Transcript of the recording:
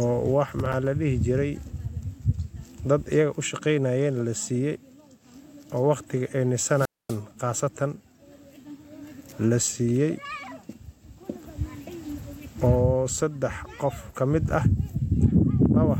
wax maxa ladihijiray dad iyaga u shaqeynayen lasiiyay o waqtiga ay nasanyan khasatan lasiyay o sadax qof ka mid ah laba